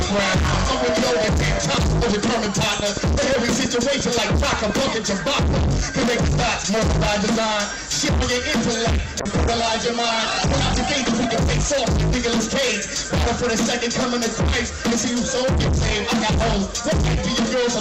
crowd. I'm with yo and ten tops for determined partner. But every situation like rock, a bucket, Chewbacca. Can make the thoughts more by design your intellect and paralyze your mind. Pull out the gate and we can face off in Nicolas Cage. Battle for the second coming of Christ and see who's so. your fame. I got homes. What might be your girls, so